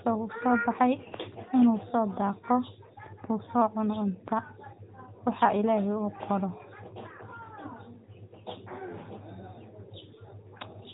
u soo bahay inuu sodaaqo ku soo cuno cuntaa, waxa ilaahi u koro.